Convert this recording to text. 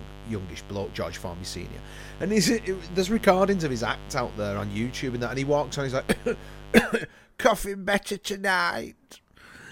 youngish bloke, George Formby Sr. And he's, it, there's recordings of his act out there on YouTube and that, and he walks on, he's like, coughing better tonight,